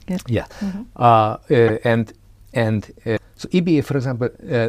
Yes. Yeah. Mm-hmm. and and so EBA, for example,